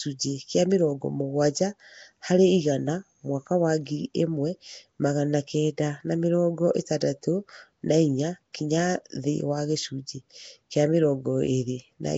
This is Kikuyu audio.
gĩcunjĩ kĩa mĩrongo mũgwanja harĩ igana mwaka wa ngiri ĩmwe magana kenda na mĩrongo ĩtandatũ na inya nginya thĩ wa gĩcunjĩ kĩa mĩrongo ĩrĩ na